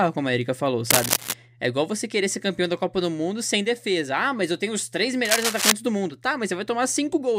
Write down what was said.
como a Erika falou, sabe? É igual você querer ser campeão da Copa do Mundo sem defesa. Ah, mas eu tenho os três melhores atacantes do mundo. Tá, mas você vai tomar cinco gols,